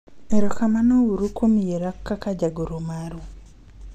erokamano uru kuom yiera kaka jagoro maru